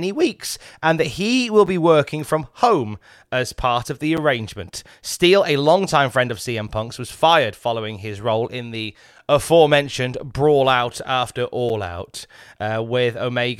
weeks and that he will be working from home as part of the arrangement. Steel, a longtime friend of CM Punk's, was fired following his role in the aforementioned brawl out after all out, uh, with Omega